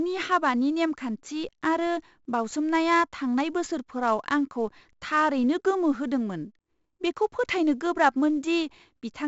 हाबानि नेमखान्थि आरो बावसोमनाया थांनाय बोसोरफोराव आंखौ थारैनो गोमोहोदोंमोन, बेखौ फोथायनो गोब्राबमोन दि